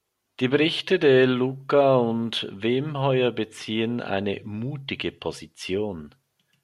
Die Berichte De Luca und Wemheuer beziehen eine mutige Position.